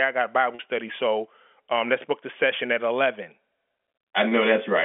I got Bible study, so um, let's book the session at 11. I know that's right.